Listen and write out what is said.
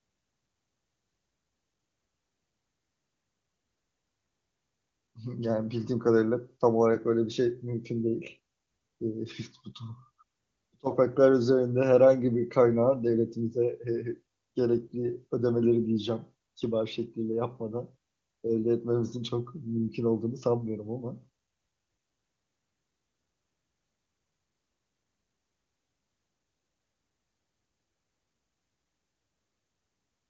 Yani bildiğim kadarıyla tam olarak öyle bir şey mümkün değil. Ee, bu to- Topraklar üzerinde herhangi bir kaynağı devletimize e, gerekli ödemeleri diyeceğim kibar şekliyle yapmadan elde etmemizin çok mümkün olduğunu sanmıyorum ama